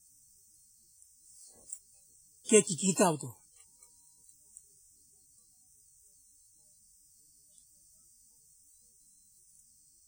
ke kiki tawoto